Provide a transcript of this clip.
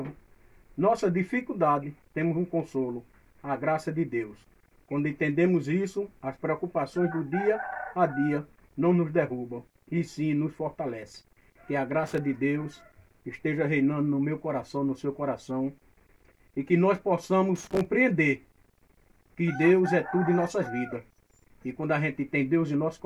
nossa dificuldade temos um consolo, a graça de Deus. Quando entendemos isso, as preocupações do dia a dia não nos derrubam, e sim nos fortalece. Que a graça de Deus esteja reinando no meu coração, no seu coração, e que nós possamos compreender que Deus é tudo em nossas vidas. E quando a gente tem Deus em nosso